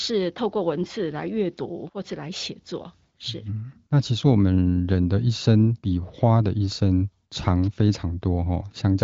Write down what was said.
是透过文字来阅读，或是来写作。是，那其实我们人的一生，比花的一生。长非常多哈，相